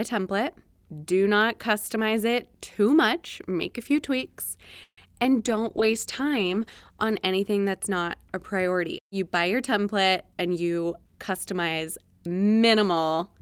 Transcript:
template. Do not customize it too much, make a few tweaks, and don't waste time on anything that's not a priority. You buy your template and you customize minimal,